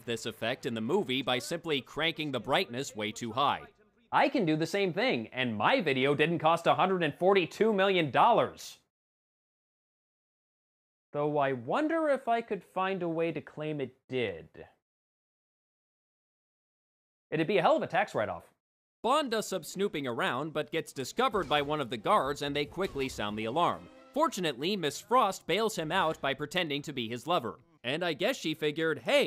this effect in the movie by simply cranking the brightness way too high. I can do the same thing, and my video didn't cost $142 million. Though I wonder if I could find a way to claim it did. It'd be a hell of a tax write-off. Bond does some snooping around, but gets discovered by one of the guards and they quickly sound the alarm. Fortunately, Miss Frost bails him out by pretending to be his lover. And I guess she figured, hey,